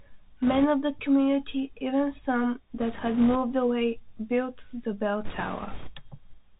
Men of the community, even some that had moved away, built the bell tower.